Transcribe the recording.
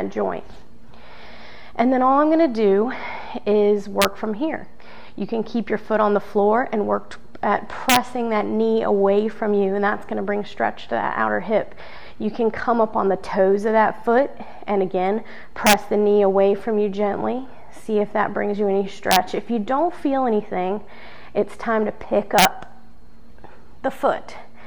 that joint. And then all I'm gonna do is work from here. You can keep your foot on the floor and work at pressing that knee away from you, and that's gonna bring stretch to that outer hip. You can come up on the toes of that foot, and again, press the knee away from you gently. See if that brings you any stretch. If you don't feel anything, it's time to pick up the foot.